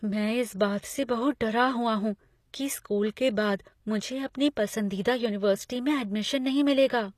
मैं इस बात से बहुत डरा हुआ हूँ कि स्कूल के बाद मुझे अपनी पसंदीदा यूनिवर्सिटी में एडमिशन नहीं मिलेगा।